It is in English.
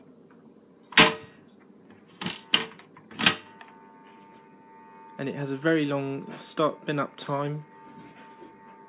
And it has a very long start bin up time